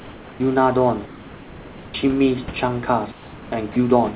Unadon Chimichangas and Gyudon